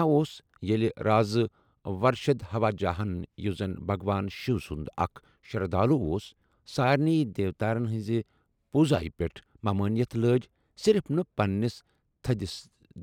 اوس ییٚلہ رازٕ ورشدھواجا ہن یُس زن بھگوان شِو سُنٛد اکھ شردالو اوس سارنٕے دیواتاہن ہنزِ پوزایہ پیٹھ ممانیت لٲج صرف نہ پننس تٔھدِس